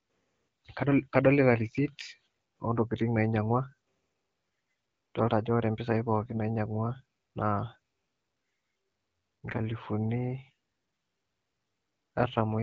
Kadolita receipt oo ntokitin nainyang'ua dolita aje ore pisai pookin nainyang'ua naa nkalifuni artam oo